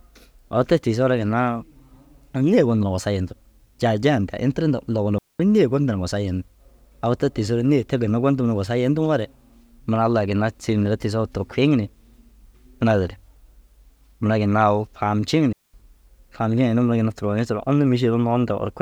au te tiisoore ginna nêe gondu na wasaa yendu. Jaijai nda ini tira nda lobolobontimmi nêe gondu na wasaa yendu. Au te tiisoore nêe te ginna goondum ni wasaa yendiŋoore mura Allai ginna siin mire tiisoo turkiiŋi ni. Naazire mire ginna au faamciŋi ni. Faamcinee inuu mire ginna turonii turo unnu mîšil unnu inta orkoi